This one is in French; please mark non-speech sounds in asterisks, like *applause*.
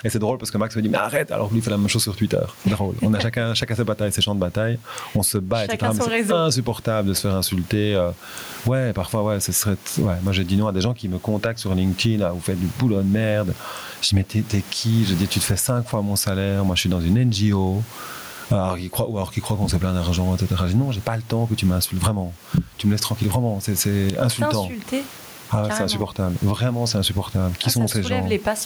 Et c'est drôle parce que Max me dit mais arrête alors que lui fait la même chose sur Twitter. C'est drôle. On a chacun *laughs* chacun ses batailles, ses champs de bataille. On se bat, etc. C'est insupportable de se faire insulter. ouais, parfois ouais, ce serait Moi j'ai dit non à des gens qui me contactent sur LinkedIn. vous faites du boulot de merde. Je dis, mais t'es, qui Je dis, tu te fais cinq fois mon salaire. Moi, je suis dans une NGO. Euh, alors, croit, ou alors qui croit qu'on s'est plein d'argent, etc. Je dis, non, j'ai pas le temps que tu m'insultes. Vraiment. Tu me laisses tranquille. Vraiment, c'est, c'est insultant. ah c'est insupportable. Vraiment, c'est insupportable. Qui ah, sont ces gens ah Ça soulève les passions.